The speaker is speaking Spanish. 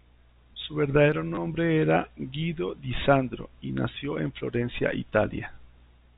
Su verdadero nombre era Guido Di Sandro, y nació en Florencia, Italia.